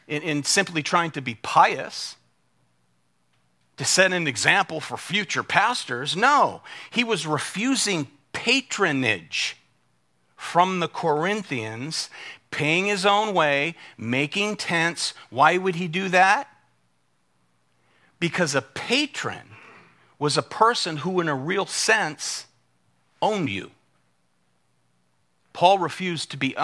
in, in simply trying to be pious to set an example for future pastors. No, he was refusing patronage from the Corinthians paying his own way, making tents. Why would he do that? Because a patron was a person who, in a real sense, owned you. Paul refused to be